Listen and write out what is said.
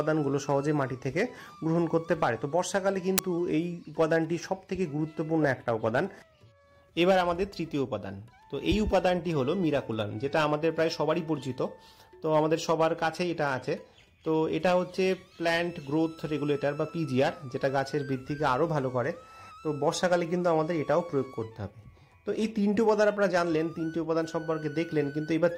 উপাদানগুলো সহজে মাটি থেকে গ্রহণ করতে পারে তো বর্ষাকালে কিন্তু এই উপাদানটি সব থেকে গুরুত্বপূর্ণ একটা উপাদান এবার আমাদের তৃতীয় উপাদান তো এই উপাদানটি হলো মিরাকুলান যেটা আমাদের প্রায় সবারই পরিচিত তো আমাদের সবার কাছেই এটা আছে তো এটা হচ্ছে প্ল্যান্ট গ্রোথ রেগুলেটর বা পিজিআর যেটা গাছের বৃদ্ধিকে আরও ভালো করে তো বর্ষাকালে কিন্তু আমাদের এটাও প্রয়োগ করতে হবে তো এই তিনটি উপাদান আপনারা জানলেন তিনটি উপাদান সম্পর্কে দেখলেন কিন্তু এবার